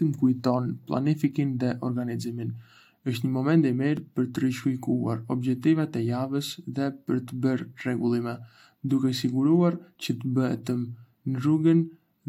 më kujton planifikimin dhe organizimin. Është një moment i mirë për të rishikuar objektivat e javës dhe për të bërë rregullime, duke u siguruar çë të mbetem në rrugën